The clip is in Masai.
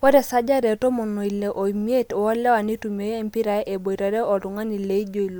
ore 65% oolewa neitumia impirai eboitare oltung'ani leijo ilo